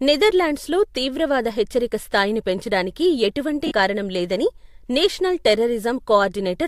నెదర్లాండ్స్లో తీవ్రవాద హెచ్చరిక స్థాయిని పెంచడానికి ఎటువంటి కారణం లేదని నేషనల్ టెర్రరిజం కోఆర్డినేటర్